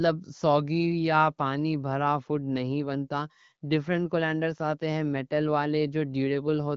سوگی یا پانی بھرا فوڈ نہیں بنتا۔ ڈیفرنٹ کولینڈر آتے، میٹل والے جو ڈیوریبل